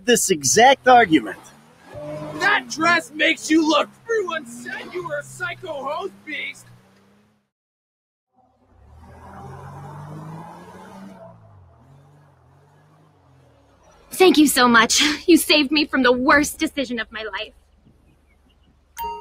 this exact argument. That dress makes you look... Everyone said you were a psycho host beast! Thank you so much. You saved me from the worst decision of my life.